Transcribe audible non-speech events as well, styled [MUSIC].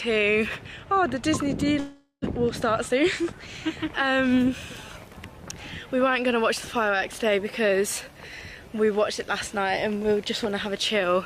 to... Oh, the Disney D-Light will start soon. [LAUGHS] um, we weren't going to watch the fireworks today because we watched it last night and we just want to have a chill.